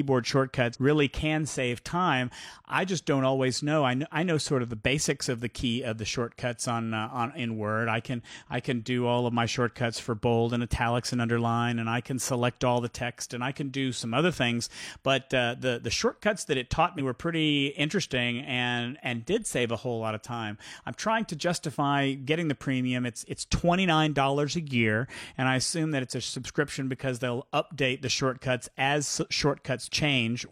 keyboard shortcuts really can save time. I just don't always know. I know, I know sort of the basics of the key of the shortcuts on uh, on in Word. I can I can do all of my shortcuts for bold and italics and underline, and I can select all the text, and I can do some other things. But uh, the the shortcuts that it taught were pretty interesting and and did save a whole lot of time. I'm trying to justify getting the premium. It's it's twenty nine dollars a year, and I assume that it's a subscription because they'll update the shortcuts as shortcuts change